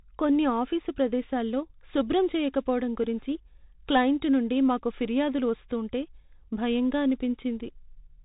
కొన్ని ఆఫీసు ప్రదేశాల్లో శుభ్రం చేయకపోవడం గురించి క్లయింట్ నుండి మాకు ఫిర్యాదులు వస్తూంటే భయంగా అనిపించింది.